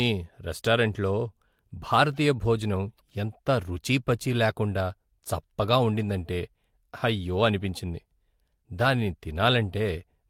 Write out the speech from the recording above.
రెస్టారెంట్లో భారతీయ భోజనం ఎంత రుచీపచీ లేకుండా చప్పగా ఉండిందంటే, అయ్యో అనిపించింది. దానిని తినాలంటే